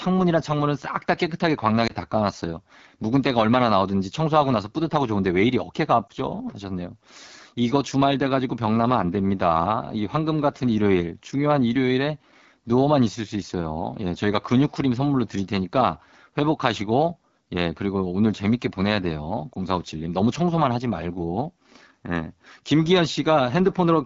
창문이나 창문은 싹 다 깨끗하게 광나게 닦아놨어요. 묵은 때가 얼마나 나오든지 청소하고 나서 뿌듯하고 좋은데 왜 이리 어깨가 아프죠? 하셨네요. 이거 주말 돼가지고 병나면 안 됩니다. 이 황금 같은 일요일, 중요한 일요일에 누워만 있을 수 있어요. 예, 저희가 근육 크림 선물로 드릴 테니까 회복하시고, 예, 그리고 오늘 재밌게 보내야 돼요. 0457님. 너무 청소만 하지 말고. 예. 김기현 씨가 핸드폰으로